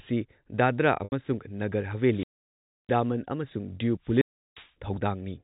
ꯑꯁꯤ ꯗꯥꯗ꯭ꯔꯥ ꯑꯃꯁꯨꯡ ꯅꯒꯔ ꯍꯕꯦꯂꯤ ꯗꯃꯟ ꯑꯃꯁꯨꯡ ꯗꯤꯎ ꯊꯧꯗꯥꯡꯅꯤ꯫